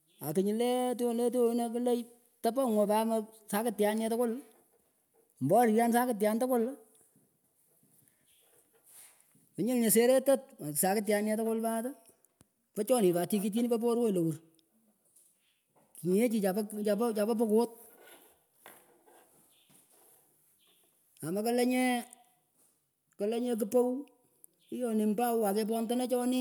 akinyileh tyolah tyonah klah tapongwah pat sakityan nee tkwul mbonian sakityan tkwul knyull nyuh sehrelat man sakityan nee tekwul pat pachonih pat tikit chinih pah porway lawur kinyeji chah pah pokot amakelenyeh kelenyeh kpawh hiyoni mbao akepondana chonih.